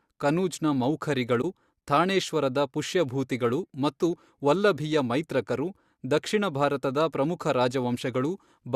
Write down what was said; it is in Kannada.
ಕನೂಜ್ ನ ಮೌಖರಿಗಳು ಥಾಣೇಶ್ವರದ ಪುಶ್ಯಭೂತಿಗಳು ಮತ್ತು ವಲ್ಲಭಿಯ ಮೈತ್ರಕರು ದಕ್ಷಿಣ ಭಾರತದ ಪ್ರಮುಖ ರಾಜವಂಶಗಳು